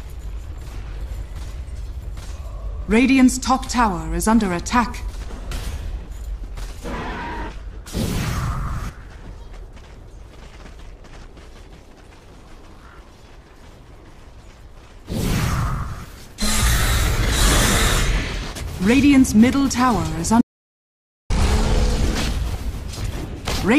Radiant's top tower is under attack. Radiant's middle tower is under